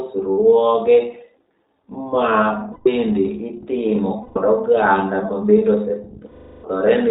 dusruoge mabende itimo kod oganda mabende osepuodhore ni